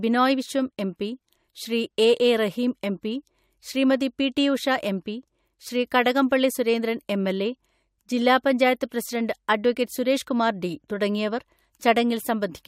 Binoy Viswam MP, Shri A A Rahim MP, Shrimati P T Usha MP, Shri Kadakampally Surendran MLA, ജില്ലാ panchayat president advocate Suresh Kumar D തുടങ്ങിയവർ ചടങ്ങിൽ സംബന്ധിക്കും.